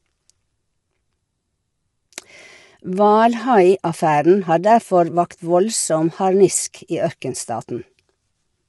Hvalhaiaffæren har derfor vakt voldsom harnisk i ørkenstaten.